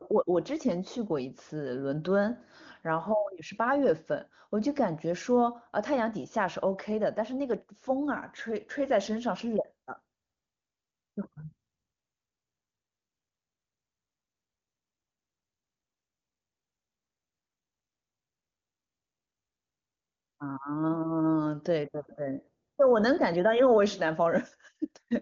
我我之前去过一次伦敦，然后也是八月份，我就感觉说，呃，太阳底下是 OK 的，但是那个风啊，吹吹在身上是冷的。啊，对对对，对，我能感觉到，因为我也是南方人。